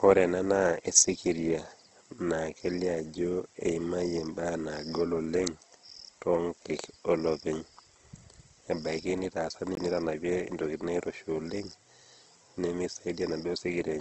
ore ena naa esikiria, naa kelio ajo eimayie mbaa naagol oleng too nkaik oolopeny. ebaiki netanapie intokitin naairoshi oleng. nemesaidia enaduoo sikiria